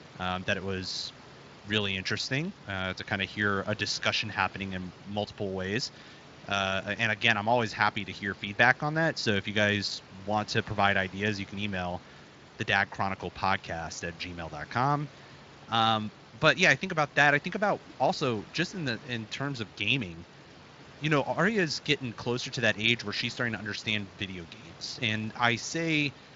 um, that it was really interesting uh, to kind of hear a discussion happening in multiple ways. Uh, and again, I'm always happy to hear feedback on that. So if you guys want to provide ideas, you can email the Dad Chronicle podcast at gmail.com. Um, but yeah, I think about that. I think about also just in the in terms of gaming, you know, Arya's getting closer to that age where she's starting to understand video games. And I say